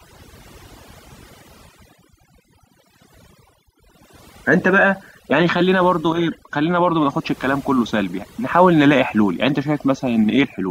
فانت بقى يعني خلينا برضو ايه خلينا برضو ما ناخدش الكلام كله سلبي يعني نحاول نلاقي حلول يعني انت شايف مثلا ان ايه الحلول